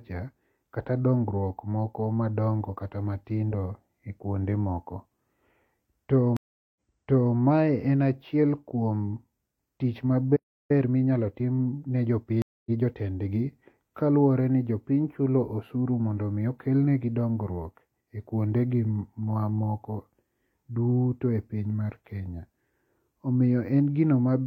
kata dongruok gi moko madongo kata matindo ekuonde moko .To mae en achiel kuom tich maber minyalo tim ni jopiny gi jotendgi kaluwore ni jopiny chulo osuru mondo mi okelnigi dongruok ekuondegi mamoko duto e piny mar Kenya. Omiyo en gino